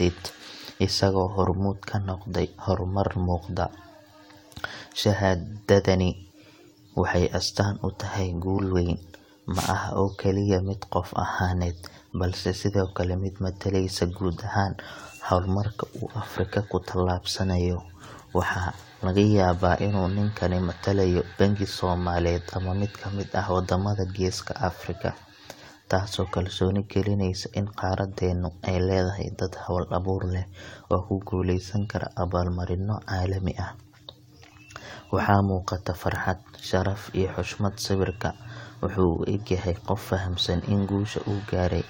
isagoo hormuud ka noqday horumar muuqda. Shahaadadani waxay astaan u tahay guul weyn ma aha oo kaliya mid qof ahaaneed, balse sidoo kale mid mataleysa guud ahaan horumarka uu Afrika ku tallaabsanayo. Waxaa laga yaabaa in uu ninkan matalayo bangi Soomaaliyeed ama mid ka mid ah waddamada Geeska Afrika, taasoo kalsooni gelinaysa in qaaradeennu ay leedahay dad hal-abuur leh oo ku guuleysan kara abaalmarinno caalami ah. Waxaa muuqata farxad, sharaf, iyo xushmad sawirka. Wuxuu u eg yahay qof fahamsan in guusha uu gaaray